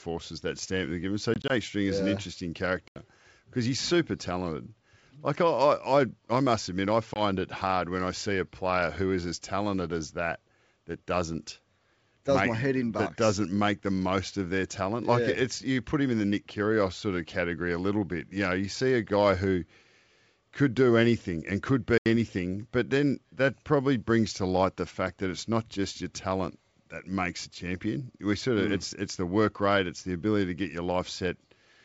reinforces that stamp they're given. So Jake Stringer is yeah. an interesting character because he's super talented. Like I, I, I must admit, I find it hard when I see a player who is as talented as that that doesn't does make, my head in bucks. that doesn't make the most of their talent. Like yeah. it's you put him in the Nick Kyrgios sort of category a little bit. You know, you see a guy who could do anything and could be anything, but then that probably brings to light the fact that it's not just your talent that makes a champion. We sort of mm. it's it's the work rate, it's the ability to get your life set,